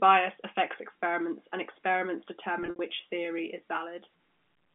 bias affects experiments, and experiments determine which theory is valid.